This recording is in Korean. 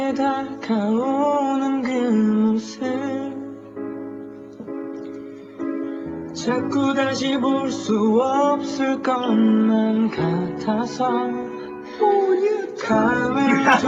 다가오는 그 모습 자꾸 다시 볼 수 없을 것만 같아서 오유 예.